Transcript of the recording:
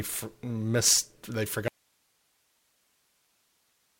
f- missed they forgot